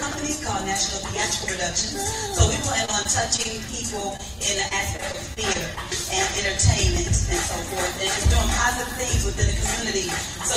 national theatrical productions. So we plan on touching people in the aspect of theater and entertainment and so forth, and just doing positive things within the community so